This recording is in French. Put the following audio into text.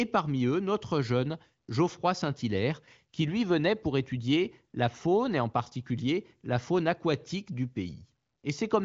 et parmi eux notre jeune Geoffroy Saint-Hilaire, qui lui venait pour étudier la faune et en particulier la faune aquatique du pays. Et c'est comme